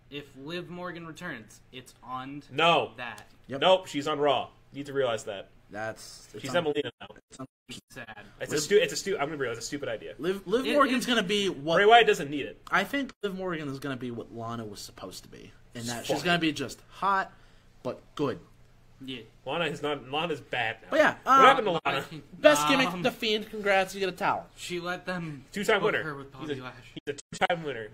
If Liv Morgan returns, it's on no that. Yep. Nope, she's on Raw. You need to realize that. That's she's un- Emelina now. It's unfortunate. I'm sad. It's Liv, a stu- It's a stu- I'm gonna realize it's a stupid idea. Liv, Liv it, Morgan's it, gonna be what Bray Wyatt doesn't need it. I think Liv Morgan is gonna be what Lana was supposed to be, and that she's gonna be just hot, but good. Yeah. Lana is not Lana's bad now. But yeah, what uh, happened to Lana? Lana? Best gimmick, um, the Fiend. Congrats, you get a towel. She let them two-time winner. He's a, he's, a, two-time winner,